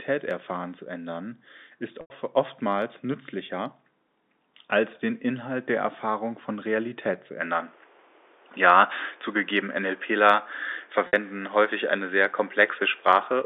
erfahren, zu ändern, ist oftmals nützlicher, als den Inhalt der Erfahrung von Realität zu ändern. Ja, zugegeben, NLPler verwenden häufig eine sehr komplexe Sprache